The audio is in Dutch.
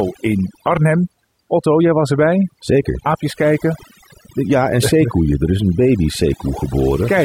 in Arnhem. Otto, jij was erbij. Zeker. Aapjes kijken. Ja, en zeekoeien. er is een baby zeekoe geboren. Kijk.